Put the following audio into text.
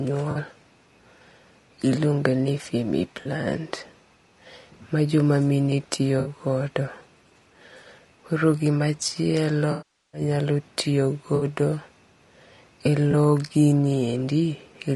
nyuol, iluoge ni femi plant, majomamine tiyogodo, koro gimachielo manyalo tiyogodo e lo giniendi e